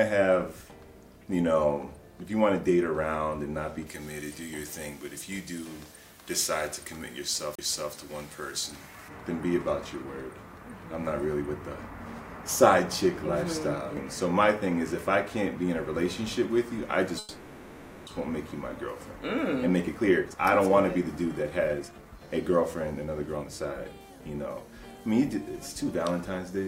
to have, you know, if you want to date around and not be committed, do your thing. But if you do decide to commit yourself to one person, then be about your word. I'm not really with the side chick mm-hmm. lifestyle. So my thing is, if I can't be in a relationship with you, I just won't make you my girlfriend mm. and make it clear because I That's don't want to be the dude that has a girlfriend, another girl on the side. You know, I mean, did, it's two Valentine's days.